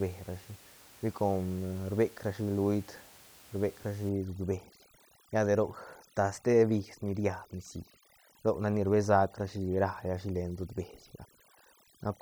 rberashi hui com rbec shi luit rbecrashi sutbeï lla de roc ta ste bis ni rida nicií roc nac ni rbesac rashi rairashi len sutbeïga ga